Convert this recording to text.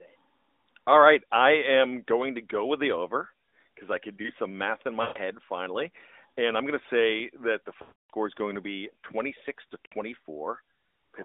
say. All right. I am going to go with the over because I could do some math in my head finally. And I'm going to say that the final score is going to be 26 to 24.